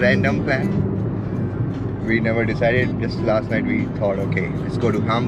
random plan. We never decided. Just last night we thought, okay, let's go to Hamburg.